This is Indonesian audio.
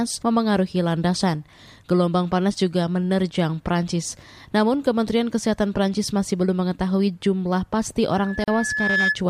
memengaruhi landasan. Gelombang panas juga menerjang Prancis. Namun Kementerian Kesehatan Prancis masih belum mengetahui jumlah pasti orang tewas karena cuaca